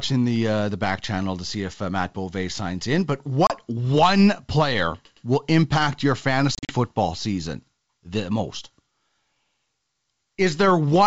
watching the uh, the back channel to see if uh, Matt Bove signs in. But what one player will impact your fantasy football season the most? Is there